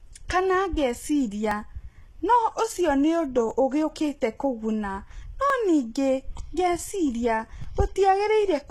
kana ngeciria ũcio nĩ undu ũgĩũkite kũguna no nĩngĩ ngeciria gũtiagĩrĩire